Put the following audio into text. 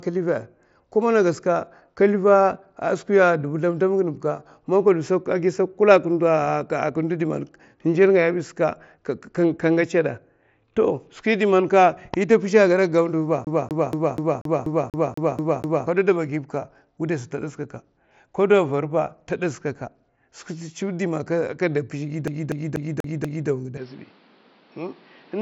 tsamakiè, ko mana a gasa ka liv skwi dubu zlam zlam ginè ba man ka do a kosuk aka ndo di man n'jèl ngaya azɓi ka ngèchè èa? Skwi di man yè da sa pizhè aka gaè bèka wuday sata ta èazka ka. kado avar bɗka chiviè man aka da pizhè gidau sa ta aza asaɓi, n'dara man kinè kazlatsa akinè pang di kabi ka nga